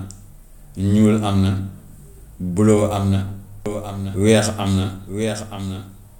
ñuul am na, blue am na, weex am na,